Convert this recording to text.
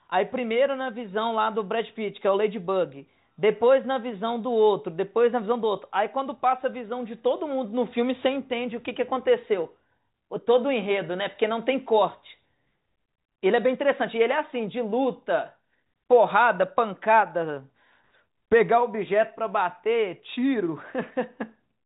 Aí primeiro na visão lá do Brad Pitt, que é o Ladybug. Depois na visão do outro, depois na visão do outro. Aí quando passa a visão de todo mundo no filme, você entende o que, que aconteceu. O, todo o enredo, né? Porque não tem corte. Ele é bem interessante. E ele é assim, de luta, porrada, pancada, pegar objeto pra bater, tiro.